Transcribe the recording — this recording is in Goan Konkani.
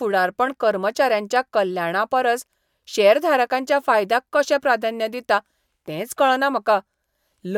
फुडारपण कर्मचाऱ्यांच्या कल्याणापरस शेअरधारकांच्या फायद्याक कशें प्राधान्य दिता तेंच कळना म्हाका.